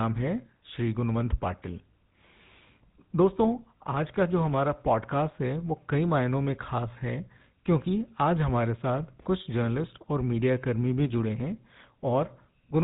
नाम है श्री गुणवंत पाटिल दोस्तों आज का जो हमारा पॉडकास्ट है वो कई मायनों में ख़ास है क्योंकि आज हमारे साथ कुछ जर्नलिस्ट और मीडियाकर्मी भी जुड़े हैं और